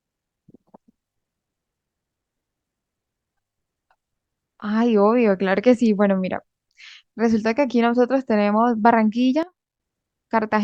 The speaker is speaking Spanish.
Ay, obvio, claro que sí. Bueno, mira, resulta que aquí nosotros tenemos Barranquilla,